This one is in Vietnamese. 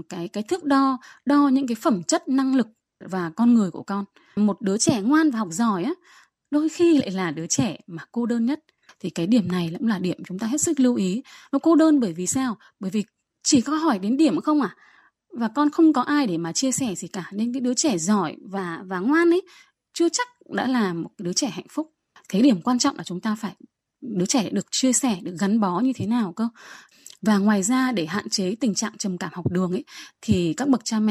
cái cái thước đo đo những cái phẩm chất năng lực và con người của con một đứa trẻ ngoan và học giỏi á đôi khi lại là đứa trẻ mà cô đơn nhất thì cái điểm này cũng là điểm chúng ta hết sức lưu ý nó cô đơn bởi vì sao bởi vì chỉ có hỏi đến điểm không à và con không có ai để mà chia sẻ gì cả nên cái đứa trẻ giỏi và và ngoan ấy chưa chắc đã là một đứa trẻ hạnh phúc cái điểm quan trọng là chúng ta phải đứa trẻ được chia sẻ được gắn bó như thế nào cơ và ngoài ra để hạn chế tình trạng trầm cảm học đường ấy thì các bậc cha mẹ